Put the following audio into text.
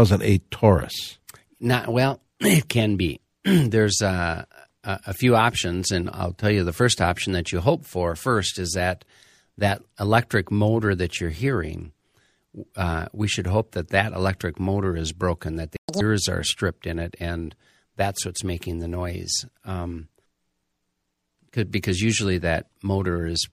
2008 Taurus. Not, well, it can be. There's a, uh, a, a few options, and I'll tell you the first option that you hope for first is that that electric motor that you're hearing. Uh, we should hope that that electric motor is broken, that the gears are stripped in it, and that's what's making the noise. Um, because usually that motor is